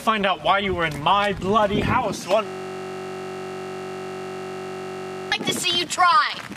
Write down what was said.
find out why you were in my bloody house one like to see you try.